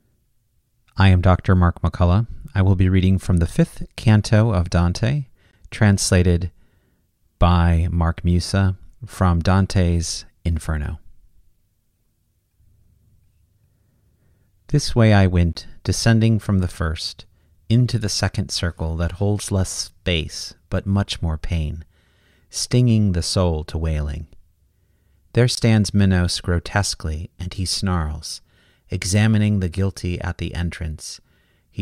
I am Dr. Mark McCullough. I will be reading from the fifth canto of Dante, translated by Mark Musa from Dante's Inferno. This way I went, descending from the first, into the second circle that holds less space but much more pain, stinging the soul to wailing. There stands Minos grotesquely, and he snarls examining the guilty at the entrance. He